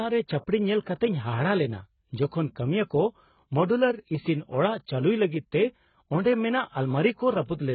ᱚᱲᱟᱜ ᱨᱮ ᱪᱟᱹᱯᱲᱤ ᱧᱮᱞ ᱠᱟᱛᱤᱧ ᱦᱟᱦᱟᱲᱟᱜ ᱞᱮᱱᱟ ᱡᱚᱠᱷᱚᱱ ᱠᱟᱹᱢᱤᱭᱟᱹ ᱠᱚ ᱢᱚᱰᱩᱞᱟ ᱤᱥᱤᱱ ᱚᱲᱟᱜ ᱪᱟᱹᱞᱩᱭ ᱞᱟᱹᱜᱤᱫ ᱛᱮ ᱚᱸᱰᱮ ᱢᱮᱱᱟᱜ ᱟᱞᱢᱟᱨᱤᱠᱚ ᱨᱟᱹᱯᱩᱫ